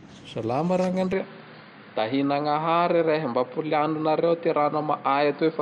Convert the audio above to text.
Salama Ragnandria! Tahi-Nagnahary rehe mba apolianonareo ty rano ama ay atoy fa